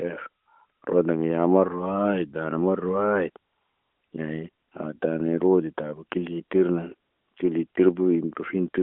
ef. Rood na ya marawaayit da dana marawaayit. Yaye, a daano roode ta tabo kili tirnən. Kili tirbu in pufin tə